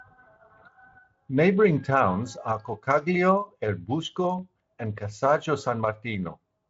Neighbouring towns are Coccaglio, Erbusco and Cazzago San Martino.